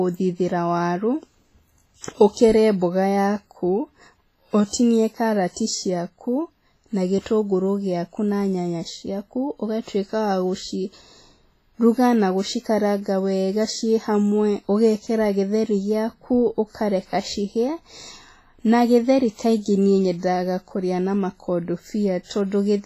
gũthithĩra waru, ũkere mboga yaku, ũtinie karati ciaku, na gĩtungũrũ ciaku na nyanya ciaku ũgatuĩka wa gũciruga na gũcikaranga wega ciĩ hamwe ũgekĩra gĩtheri gĩaku, ũkareka cihie, na gĩtheri kaingĩ niĩ nyendaga kũrĩa na makondobia tondũ